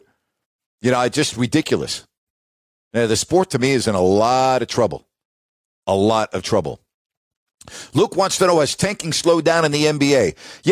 You know, I just ridiculous. Now, the sport to me is in a lot of trouble. A lot of trouble. Luke wants to know has tanking slowed down in the NBA?